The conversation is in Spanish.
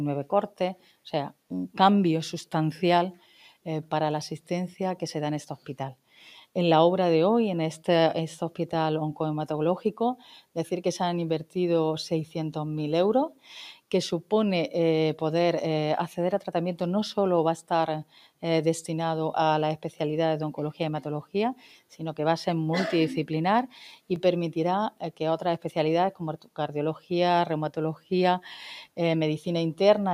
cortes, o sea, un cambio sustancial eh, para la asistencia que se da en este hospital. En la obra de hoy, en este, este hospital oncohematológico, decir que se han invertido 600.000 euros que supone eh, poder eh, acceder a tratamiento no solo va a estar destinado a las especialidades de oncología y hematología, sino que va a ser multidisciplinar y permitirá que otras especialidades como cardiología, reumatología, eh, medicina interna